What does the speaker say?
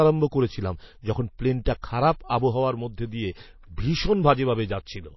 আরম্ভ করেছিলাম যখন প্লেনটা খারাপ আবহাওয়ার মধ্যে দিয়ে ভীষণ বাজেভাবে যাচ্ছিল।